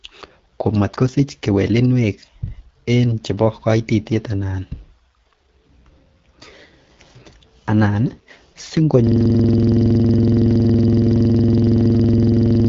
ko matkosich kewelinwek en chebo koitityet ana anan ih singonyo